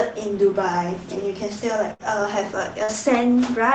in Dubai and you can still like uh have like a sand right